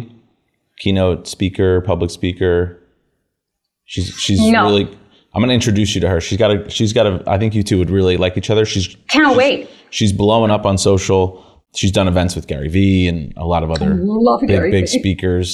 Keynote speaker, public speaker. She's she's no. really I'm gonna introduce you to her. She's got a she's got a I think you two would really like each other. She's can't she's, wait. She's blowing up on social. She's done events with Gary Vee and a lot of other big, big speakers.